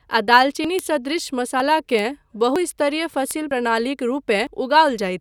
आ दालचीनी सदृश मसालाकेँ बहु स्तरीय फसिल प्रणालीक रूपेँ उगाओल जाइत